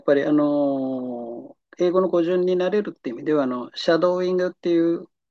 ぱり、あのー英語の語順になれるっていう意味では、あの、シャドーイングっていう